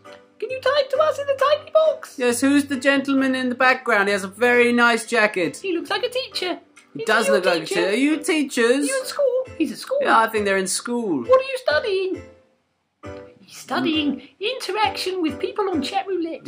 Can you type to us in the typing box? Yes, who's the gentleman in the background? He has a very nice jacket. He looks like a teacher. He does look teacher. like a teacher. Are you teachers? Are you in school? He's at school. Yeah, I think they're in school. What are you studying? He's studying interaction with people on chat roulette.